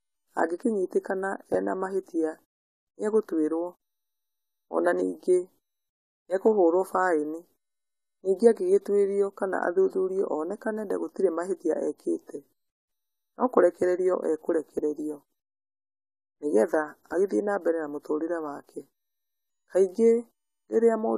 angĩkĩnyitĩkana ena mahĩtia nĩ egũtuĩrwo, ona ningĩ nĩekũhũrwo baĩni, ningĩ angĩgĩtuĩrio, kana athuthurio, onekana gũtiri mahĩtia ekĩte, no kũrekererio ekũrekererio nĩgetha agĩthiĩ na mbere na mũtũrĩre wake, kaingĩ rĩrĩa